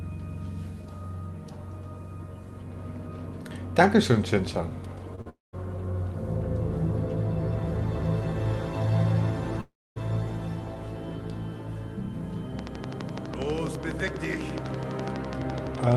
Dankeschön, Shinchan. Los, beweg dich. Äh,